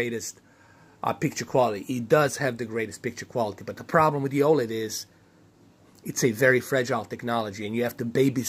greatest uh, picture quality. It does have the greatest picture quality, but the problem with the OLED is it's a very fragile technology and you have to babysit